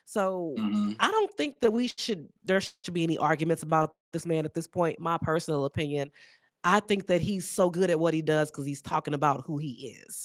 So mm-hmm. I don't think that we should there should be any arguments about this man at this point. My personal opinion. I think that he's so good at what he does because he's talking about who he is.